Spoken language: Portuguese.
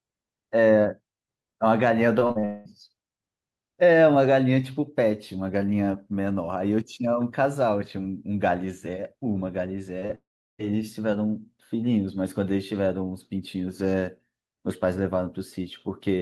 É uma galinha doméstica. É, uma galinha tipo pet, uma galinha menor. Aí eu tinha um casal, eu tinha um, um galizé, uma galizé, eles tiveram filhinhos, mas quando eles tiveram uns pintinhos, é, meus pais levaram pro sítio, porque,